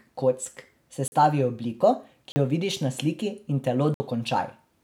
kock sestavi obliko, ki jo vidiš na sliki, in telo dokončaj.